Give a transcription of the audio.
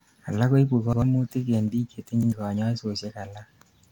alak koibu koimutik en biik chetinyei kanyaisosiek alak